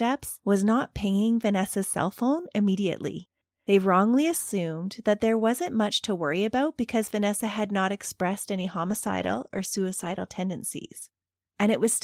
missteps was not pinging Vanessa's cell phone immediately. They wrongly assumed that there wasn't much to worry about because Vanessa had not expressed any homicidal or suicidal tendencies. And it was still